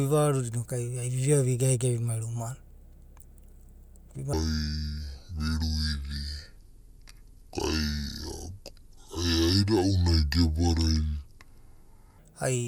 uivaiaruda noku eka ai viveau vi gaegae vimai. uimai ruma. vimai vimai virui dia, noku ai aida una geba da ai